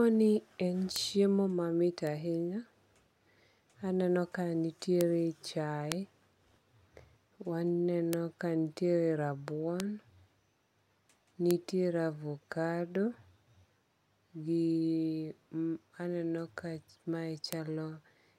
en chiemo mamit ahinya, aneno ka nitiere chae, waneno kanitiere rabuon, nitire avocado gi aneno ka mae chalo